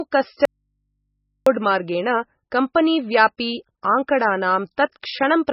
custom मार्गेण कम्पनीव्यापी आँकडानां तत्क्षणं